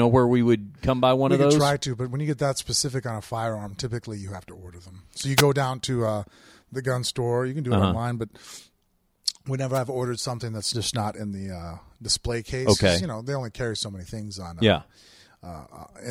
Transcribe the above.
know where we would come by one we of those? Try to, but when you get that specific on a firearm, typically you have to order them. So you go down to uh, the gun store. You can do it uh-huh. online, but whenever I've ordered something that's just not in the uh, display case, okay. you know they only carry so many things on. Uh, yeah. Uh,